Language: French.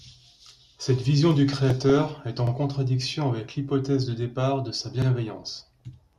Cette vision du Créateur est en contradiction avec l'hypothèse de départ de sa bienveillance.